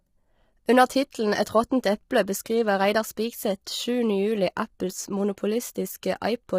Under tittelen "Et råttent eple" beskriver Reidar Spigseth 7. juli Apples monopolistiske iPod-